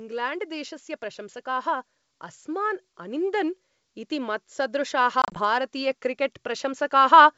इङ्ग्लेण्ड्देशस्य प्रशंसकाः अस्मान् अनिन्दन् इति मत्सदृशाः भारतीयक्रिकेट्प्रशंसकाः